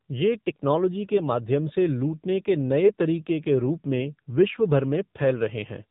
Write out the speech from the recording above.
ये टेक्नोलॉजी के माध्यम से लूटने के नये तरीके के रूप में विश्व भर में फैल रहे हैं।